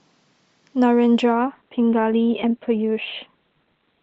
Narendra Pingali and Peyush